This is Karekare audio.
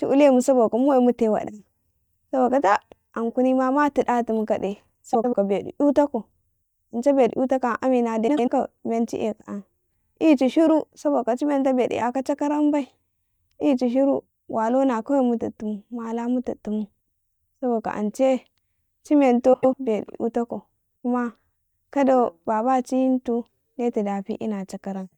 ci ulemu saboka ka mu wai mute waɗa saboka tabankuni ma tuɗa tun kade saboka beɗi eyu takau, ance beɗi eytaka yan amina denaka men ci eka ayan ici shiru walama kawai mu tidtum saboka anchai ci menta beɗi itakan kuma kada babaci yintu detu dafi ina chaka ran